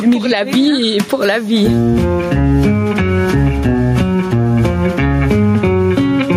pour la vie et pour la vie.